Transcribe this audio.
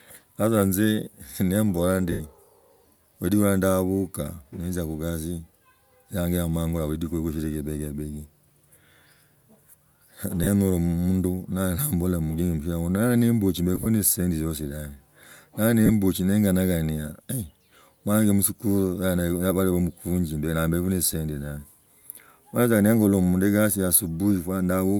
Sasa nzi, nimbola ndi, liduka lia ndaabuka, ninzia kugasi yangu yamala kala ya shibigabigi, nenyola omundu naye naambola muyinge, mushire abundu na ndi n bishiri mbiku ne tshisindi chiosi dabe nali nimbuehi nkanakananga, mwana wanje khusikhulu yabalaba mikunji mbe nambeku ni tzisendi dabe. Vaatza ndeekula omunda egosi asubuki kandi ndaabuka